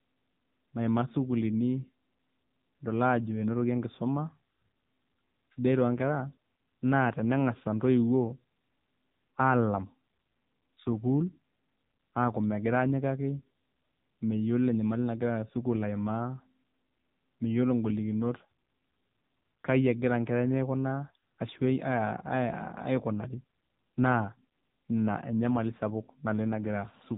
naimaa isukuulini nidol aajo enotoki enkisuma sidai toonkera naa teneng'as intoiwuo aalam sukuul aaku megira aanyikaki meyiolo enyamali nagira sukuul aimaa miyiolo ngolikinot kaai egira inkera enye aikunaa ashu aikunari naa ina enyamali sapuk naleng' nagira